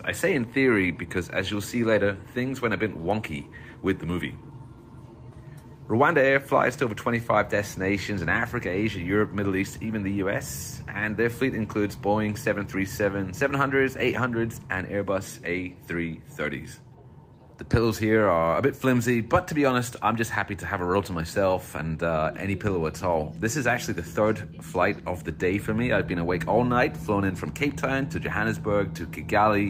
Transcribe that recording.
I say in theory because, as you'll see later, things went a bit wonky with the movie. RwandAir flies to over 25 destinations in Africa, Asia, Europe, Middle East, even the US, and their fleet includes Boeing 737 700s, 800s, and Airbus A330s. The pillows here are a bit flimsy, but to be honest, I'm just happy to have a roll to myself and uh, any pillow at all. This is actually the third flight of the day for me. I've been awake all night, flown in from Cape Town to Johannesburg to Kigali.